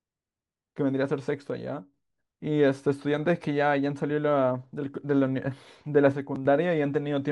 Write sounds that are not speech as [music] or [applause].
que vendría a ser sexto allá. Y este, estudiantes que ya, ya han salido la- del co- de, la, uni- [laughs] de la secundaria y han tenido